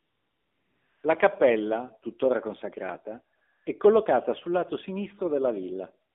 La cappella, tuttora consacrata, è collocata sul lato sinistro della villa.